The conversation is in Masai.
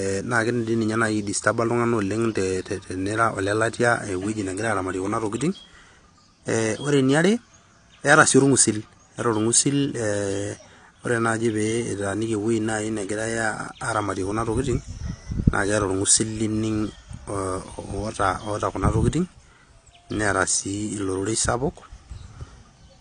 naa kidim dii ninye naaji ae distaaba iltung'anak oleng tenira olelatia ewueji negirae aramatie kuna tokitin eh, ore eniare eeta sii orng'usil eeta orng'usil eh, ore naaji pitaaniki ewueji naaji negirae aramatie kunatokitin naa keeta orng'usil lining' oota kuna tokitin neeta sii ororei sapuk.